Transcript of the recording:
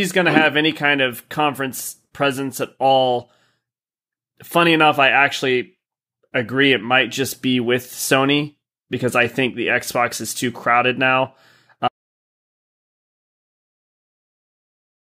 going to have any kind of conference presence at all, funny enough, I actually agree it might just be with Sony because I think the Xbox is too crowded now. Uh,